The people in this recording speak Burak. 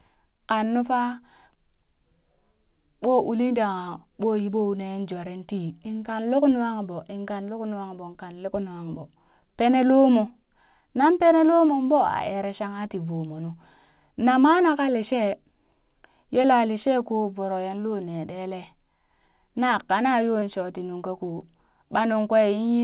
kan nu faa, ɓo uli danghe ɓo yi ɓo nee nejwaren tii inn kan luk nunghan ɓoo, inn kan luk nunghan ɓoo, kan luk nunghan ɓoo, pene loomoo nan pene loomong ɓo aa eree shangka ti voomo nu. Nama na ka lishee, yela lishee koo, voro yan loo nee ɗelee na kana yo shooti nung ka koo, ɓa nung kwee yi